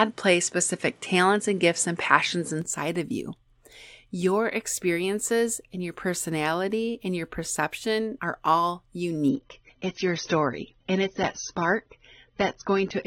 placed specific talents and gifts and passions inside of you. Your experiences and your personality and your perception are all unique. It's your story. And it's that spark that's going to